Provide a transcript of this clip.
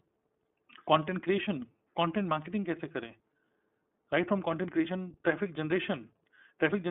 content creation content marketing कैसे करें right from content creation traffic generation traffic